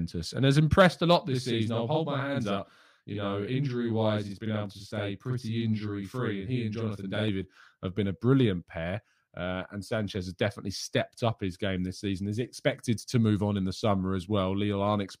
and has impressed a lot this season. I'll hold my hands up. You know, injury wise, he's been able to stay pretty injury free, and he and Jonathan David have been a brilliant pair. Uh, and Sanches has definitely stepped up his game this season. Is expected to move on in the summer as well. Lille aren't